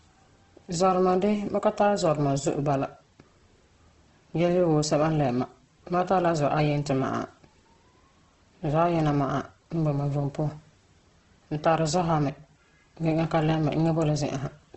Zɔduma de, mam ka tari zɔduma zo'e bala yele yele wuu sɛba n lɛm ma. Mam tari la zɔ ayinti ma'a. Zɔ ayina ma'a n boi ma vom puan. N tari zɔ sa me gee eŋa ka lɛm ma boi la zi'an sa.